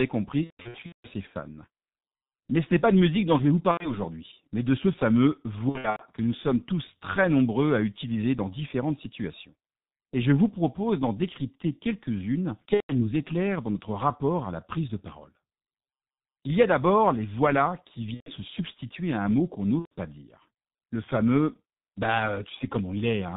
compris, je suis assez fan. Mais ce n'est pas de musique dont je vais vous parler aujourd'hui, mais de ce fameux voilà que nous sommes tous très nombreux à utiliser dans différentes situations. Et je vous propose d'en décrypter quelques-unes car nous éclairent dans notre rapport à la prise de parole. Il y a d'abord les voilà qui viennent se substituer à un mot qu'on n'ose pas dire. Le fameux bah euh, tu sais comment il est, hein,